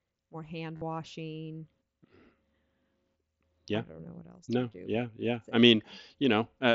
more hand washing, yeah. I don't know what else no, do. Yeah, yeah. I mean, you know, uh,